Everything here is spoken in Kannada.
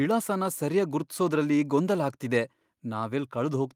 ವಿಳಾಸನ ಸರ್ಯಾಗ್ ಗುರ್ತಿಸೋದ್ರಲ್ಲಿ ಗೊಂದಲ ಆಗ್ತಿದೆ. ನಾವೆಲ್ಲ್ ಕಳ್ದ್ಹೋಗ್ತೀವೋ